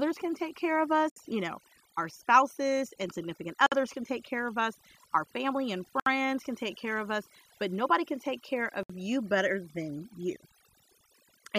Others can take care of us, you know, our spouses and significant others can take care of us, our family and friends can take care of us, but nobody can take care of you better than you.